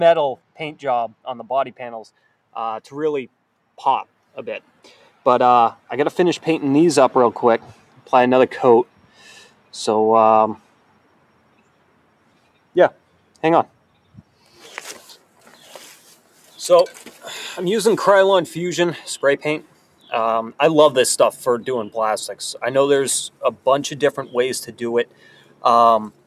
paint job on the body panels uh, to really pop a bit. But uh, I gotta finish painting these up real quick, apply another coat. So um, yeah, hang on. So I'm using Krylon Fusion spray paint. Um, I love this stuff for doing plastics. I know there's a bunch of different ways to do it, um,